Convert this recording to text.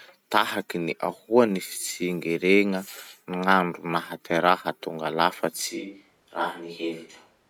tahaky gny ahoa ny fitsengerena gn'andro nahateraha tonga lafatsy raha ny hevitrao?